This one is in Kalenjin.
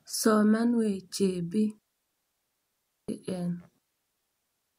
Soman wee chebii eng